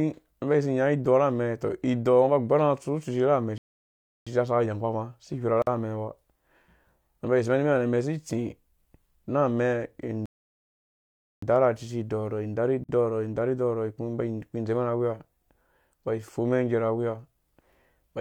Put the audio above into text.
mɛn bazi nya idok ira amɛɛ tɔ idɔkha ngɔ ba gber ciciya tsuke na mɛɛ cucci saka yang fafa si hwirhs na amɛɛ ba mɛn ba zi mɛn mɛ zi tsi na amɛɛ izidarh acucci idolk ha nɛ idarh idɔk ha ne ku ba ku idzeka na amɛɛ mbai fumuwe